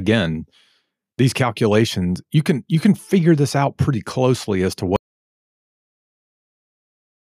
again, these calculations, you can you can figure this out pretty closely as to what if